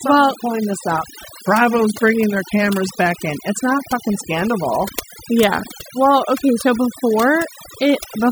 sudden well, pulling this out. Bravo's bringing their cameras back in. It's not fucking scandal. Yeah. Well, okay. So before it